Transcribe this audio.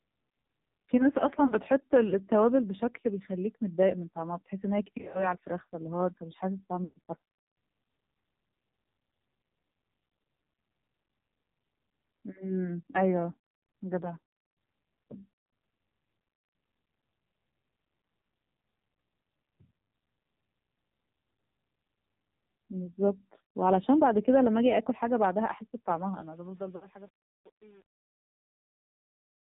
في ناس اصلا بتحط ال- التوابل بشكل بيخليك متضايق من طعمها بتحس ان هي كتير قوي على الفراخ فاللي هو انت مش حاسس بطعم الفرخه امم ايوه جدع بالظبط وعلشان بعد كده لما اجي اكل حاجه بعدها احس بطعمها انا بفضل بقى الحاجه في بقي طعمها يفضل لازق فوريفر